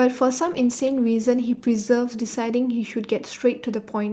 but for some insane reason he perseveres deciding he should get straight to the point